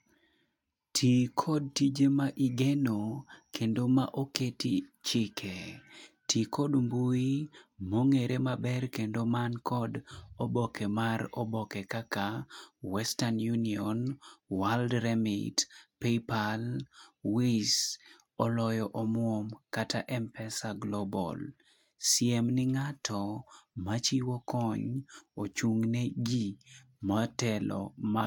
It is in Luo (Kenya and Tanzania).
Ti kod tije ma igeno kendo ma oketi chike. Ti kod mbui mong'ere maber kendo man kod oboke mar oboke kaka, western union, world remit, paypal, ways oloyo omuom kata mpesa global. Siem ne ng'ato machiwo kony ochung' negi motelo mag